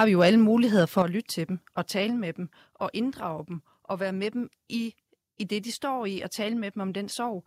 vi jo alle muligheder for at lytte til dem, og tale med dem, og inddrage dem, og være med dem i, i det, de står i, og tale med dem om den sorg.